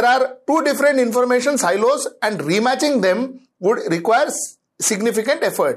are two different information silos and rematching them would require significant effort.